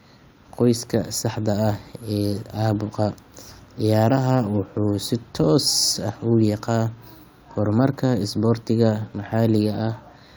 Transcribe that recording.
qoyska saxda ah. Sabduqa ciyaaraha wuxuu si toos ah u wiiqaa horumarka isboortiga maxalliga ah